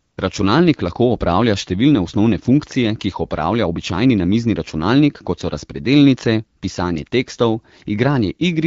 Računalnik lahko opravlja številne osnovne funkcije, ki jih opravlja običajni namizni računalnik, kot so razpredelnice, pisanje tekstov, igranje